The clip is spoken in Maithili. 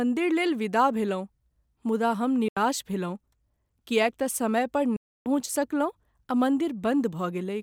मन्दिरलेल विदा भेलहुँ मुदा हम निराश भेलहुँ किएक त समय पर पहुँचि सकलहुँ आ मन्दिर बन्द भऽ गेलैक।